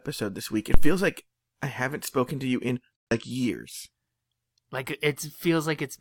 episode this week. It feels like I haven't spoken to you in like years. Like it feels like it's